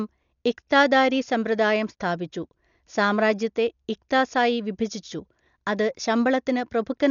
ഇഖ്താദാരി സമ്പ്രദായം സ്ഥാപിച്ചു. സാമ്രാജ്യത്തെ ഇഖ്താസായി വിഭജിച്ചു, അത് ശമ്പളത്തിന്